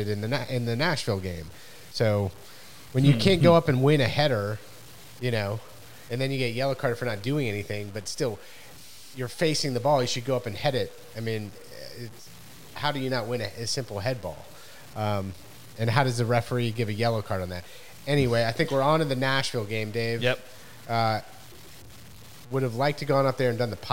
in the in the Nashville game. So when you hmm. can't go hmm. up and win a header, you know, and then you get yellow card for not doing anything, but still you're facing the ball, you should go up and head it. I mean, how do you not win a, a simple head ball? Um, and how does the referee give a yellow card on that? Anyway, I think we're on to the Nashville game, Dave. Yep. Uh, would have liked to gone up there and done the